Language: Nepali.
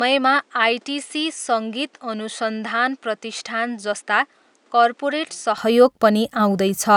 समयमा आइटिसी सङ्गीत अनुसन्धान प्रतिष्ठान जस्ता कर्पोरेट सहयोग पनि आउँदैछ।